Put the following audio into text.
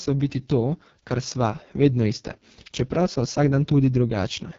sva biti to, kar sva, vedno ista, čeprav sva vsak dan tudi drugačna.